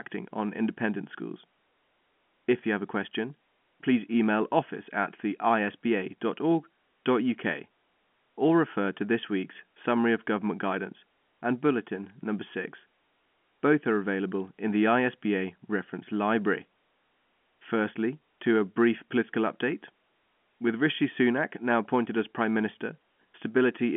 on independent schools. If you have a question, please email office at the isba.org.uk or refer to this week's Summary of Government Guidance and Bulletin number 6. Both are available in the ISBA Reference Library. Firstly, to a brief political update. With Rishi Sunak now appointed as Prime Minister, stability